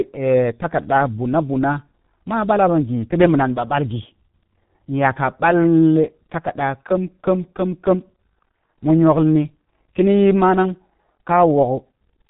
takaɗa buna-buna ma ɓala bam ghi tebe minam ni ɓah ɓalghi nyaka ɓal dakaɗa khem-khem-khem-khem mu nyonglini kini yi manang ka wog